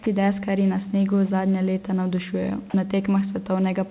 deskarji na snegu zadnja leta navdušujejo na tekmah svetovnega